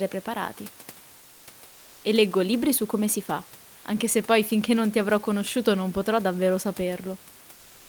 preparati. E leggo libri su come si fa, anche se poi finché non ti avrò conosciuto non potrò davvero saperlo.